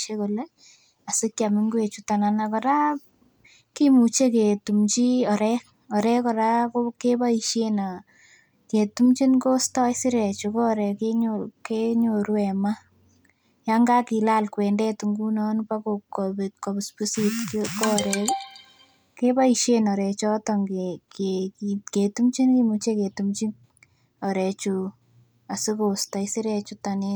kole asikiam ngwek chuton anan kora kimuche ketumchi orek, orek kora keboisien ketumchin kostoi isirek chu ko orek kenyoru en maa yaan kakilal kwendet ngunon bokobusbusit ko orek ih keboisien orek choton ketumchin kimuche ketumchin orek chu asikosto isirek chuton